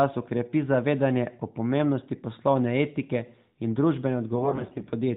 času krepi zavedanje o pomembnosti poslovne etike in družbene odgovornosti podjetij.